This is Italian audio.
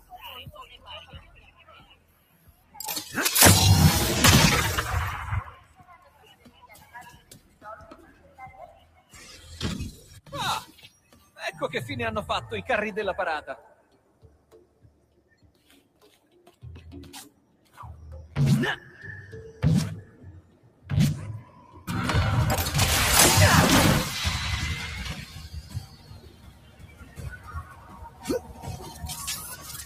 Protestare pone pari. Ah, ecco che fine hanno fatto i carri della parata.